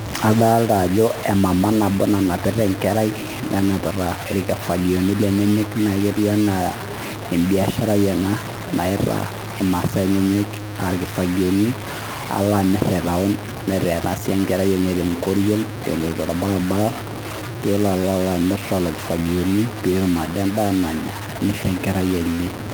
Adolita Ajo emama nabo nanapita enkerai nenapita irkifagioni lenyena ketieu enaa ebiasharani ena nataa emasaa enye aa irkifagioni alo amir tee taoni neteena sii enkerai enye tenkoriog eleoito too orbaribara aleito aloo amir lelo kifagioni petum aje endaa Nanya nishoo enkerai enye